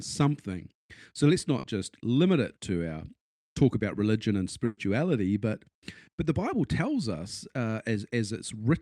something. So let's not just limit it to our talk about religion and spirituality, but but the Bible tells us, uh, as as it's written